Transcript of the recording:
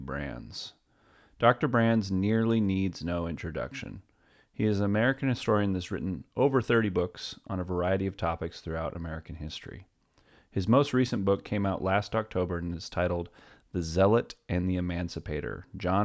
Brands. Dr. Brands nearly needs no introduction. He is an American historian that's written over 30 books on a variety of topics throughout American history. His most recent book came out last October and is titled The Zealot and the Emancipator John